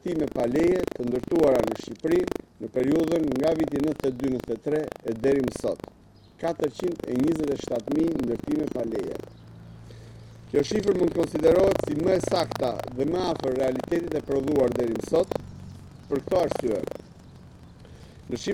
ndërtime paleje të ndërtuara në Shqipëri në periudhën nga viti 92-93 e deri mësot. 427.000 ndërtime paleje. Kjo shifrë mund të konsiderohet si më e sakta dhe më afer realitetit e prodhuar deri mësot, për këto arsye. Në shifrën